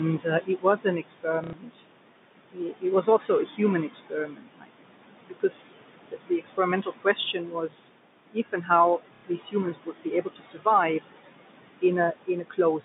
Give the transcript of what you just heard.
it was an experiment it was also a human experiment, like because the, the, experimental question was if and how these humans would be able to survive in a in a closed